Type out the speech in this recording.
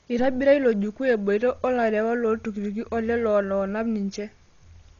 Eitobira ilo jukwaa eboita oo larewak loo ltukutuki oo lelo loonap ninche